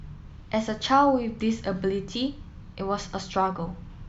as a child with disability it was a struggle